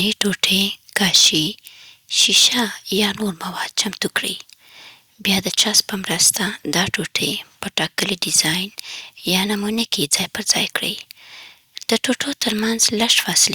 ټوټې لکه کاشي، شیشه یا نور مواد چمتو کړئ. بیا د چسپ په مرسته دا ټوټې په ټاکلې ډیزاین یا نمونه کې ځای پر ځای کړئ. د ټوټو ترمنځ لږ فاصلې